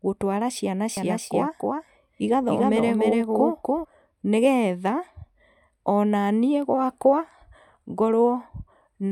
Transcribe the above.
gũtwara ciana ciakwa igathomere gũkũ, nĩgetha onaniĩ gwakwa, ngorwo